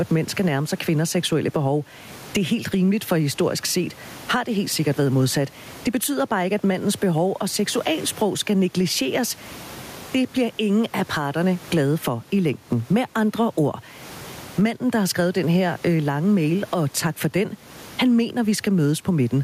at mænd skal nærme sig kvinders seksuelle behov. Det er helt rimeligt for historisk set. Har det helt sikkert været modsat. Det betyder bare ikke, at mandens behov og seksualsprog skal negligeres. Det bliver ingen af parterne glade for i længden. Med andre ord, manden, der har skrevet den her øh, lange mail, og tak for den, han mener, vi skal mødes på midten.